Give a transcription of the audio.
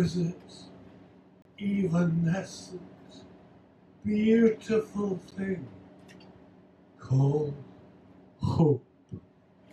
evanescent, beautiful thing called hope.